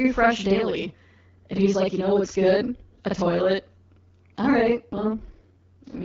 refresh daily. And he's like, you know what's good? A toilet. All right, well, I mean,